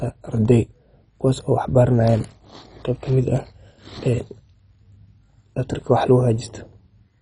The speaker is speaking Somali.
arday kuwas p waxbaranayan e kamid ah Labtarka wax lagu hagjisto.